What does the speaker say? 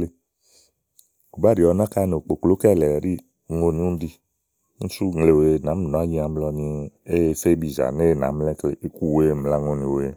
ù bá ɖi ɔwɔ náka nòkpòkpókɛ̀lɛ̀ ɛɖíì, ùŋonì úni ɖi úni sú ùŋle wèe nàáá mi nɔ̀ɔ ányi àámi lɔ ni éèé fe íbizà ni é nàá mla íklèe. iku mlàa ùŋonì wèe